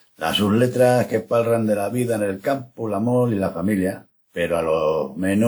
Las sus letras que palran dela vida nel campu, l'amol i la familia, peru alo menus